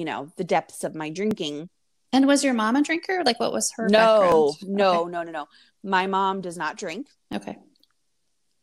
know the depths of my drinking and was your mom a drinker like what was her no background? no okay. no no no my mom does not drink okay